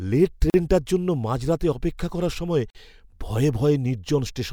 late ট্রেনটার জন্য মাঝরাতে অপেক্ষা করার সময় ভয়ে ভয়ে নির্জন স্টেশনের